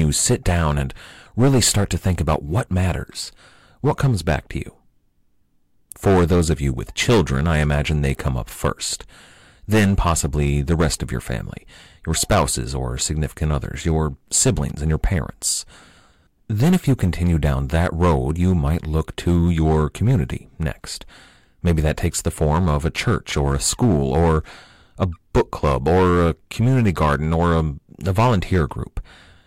you sit down and really start to think about what matters, what comes back to you? For those of you with children, I imagine they come up first. Then possibly the rest of your family, your spouses or significant others, your siblings and your parents. Then, if you continue down that road, you might look to your community next Maybe that takes the form of a church or a school or a book club or a community garden or a, a volunteer group.